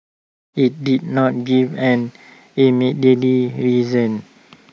IT did not give an immediately reason